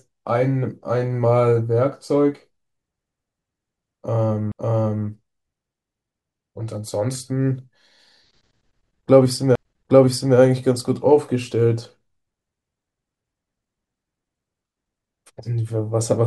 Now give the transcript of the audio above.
ein, einmal Werkzeug ähm, und ansonsten, glaube ich, sind wir eigentlich ganz gut aufgestellt. Was, was